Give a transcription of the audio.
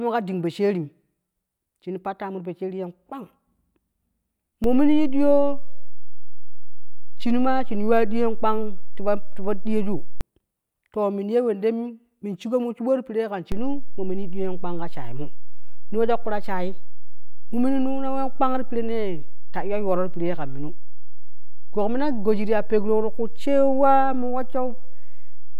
ka ɗeen pisherem, shin pakmu ka poshiren kpang, mo min deyo, shin ma shin yuwa deyon kpang, ti deyoju to men ye wende men shigo shebo, te pere kan shime me yu ɗee kpang ka shayenmu men wejo kura shaye mo men nuno wen lpang ti shaye men ta yoroo yen kpang, guk mina goji ti yuru pekro ti ku cewa mo wesho